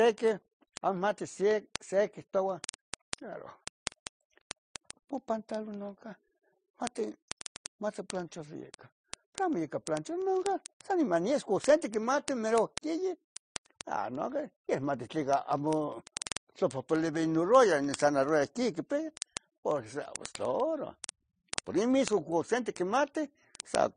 sequi, amo mati se, se quihtoua aro mo pantalon nocah mati mota plancharoyicah pero amo ica plancha noncan san niman ocse tiquimati meronquiyih ah non qui mati tlica amo, tlpohpolivi noroyah, san noroyah icquin quipia pos tlaoro, pero nin mismo cosintiquimatih sa